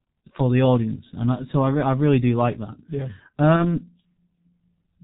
for the audience, and I, so I, re- I really do like that. Yeah. Um,